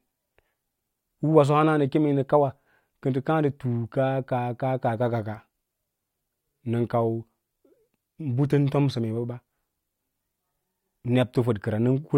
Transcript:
uwaso hana ka nə kěě ndə kan wa kə ndə taaka kaaka kaaka, kaaka kaaka nən kau bə tən fom sə ma emba ɓa nebto fəd kəra nən